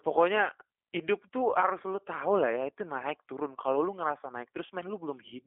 pokoknya hidup tuh harus lu tahu lah ya itu naik turun kalau lu ngerasa naik terus men lu belum hidup